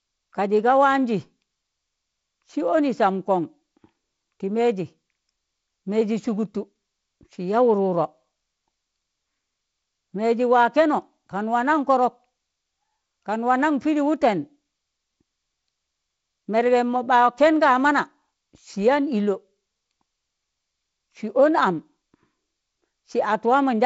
kajị ga waanjị, sị ọnị sam kọn ti mẹjị, mejị sụgụdtụ sị yaa wụr- wụrọ, mẹjị waa kẹnọ kan wanan kọrọk, kan wanan pịdị wụtẹn, mẹrgẹm mọ ɓa kẹn kamana sị yaan ịlọ sị ọn am sị at waamọnjaana